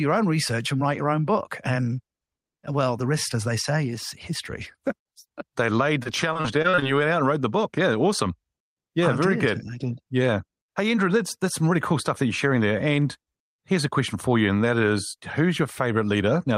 your own research and write your own book? And well, the rest, as they say, is history. they laid the challenge down and you went out and wrote the book. Yeah, awesome. Yeah, I very did. good. Yeah. Hey, Andrew, that's, that's some really cool stuff that you're sharing there. And here's a question for you, and that is who's your favorite leader? Now,